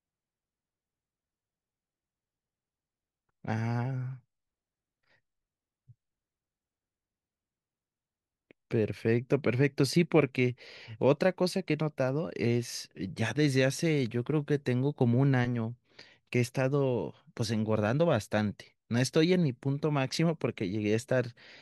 Ah. Perfecto, perfecto. Sí, porque otra cosa que he notado es eh, ya desde hace, yo creo que tengo como un año que he estado pues engordando bastante. No estoy en mi punto máximo porque llegué a estar